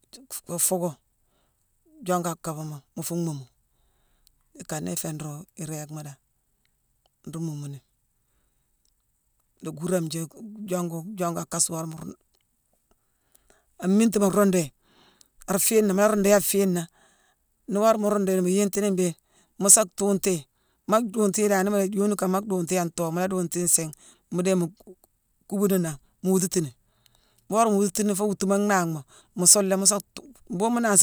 fucku jongu a kaabama mu fuu mhuumu. Ikana iféé nruu iréégma dan nruu muumuni ni. Nuu guurame jii, jongu-jongu a kaasulorama-mu-ru an miingtima, ruundu yi ar fiina. Mu la ruundu yi aa fiina, nii worama mu ruundu yi mu yiintii mbéé, mu sa thuuntu yi. Maa juuntu yi dan nii mu yick yooni kama maa duuntu yi an too. Mu la duuntu yi nsiigh, mu dééye mu-ku-kubuni nangh, mu wuututini. Nii worama mu wuututini foo wuudetuma nhangh moo, mu suuléé, mu sa-tuun-mbhuunghune mu nanghsi